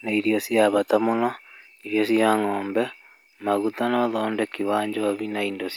Nĩ irio cia bata mũno, irio cia ng'ombe, maguta na ũthondeki wa njohi na indo